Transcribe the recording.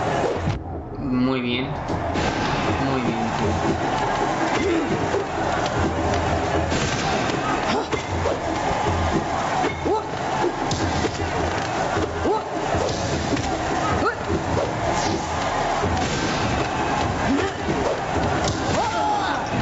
Muy bien. Muy bien, tío.